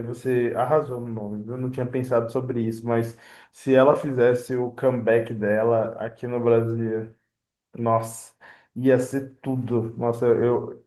você arrasou no nome. Eu não tinha pensado sobre isso, mas se ela fizesse o comeback dela aqui no Brasil, nossa, ia ser tudo. Nossa, eu,